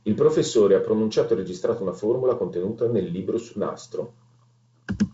Il professore ha pronunciato e registrato una formula contenuta nel libro sul nastro.